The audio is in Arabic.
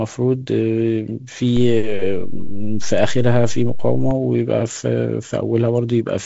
المفروض آه، في آه، في اخرها في مقاومه ويبقى في في اولها برضو يبقى